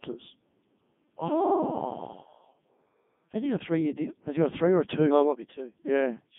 Walters. Oh, has he got a three-year deal? Has he got a three or a two? Oh, it might be two. Yeah.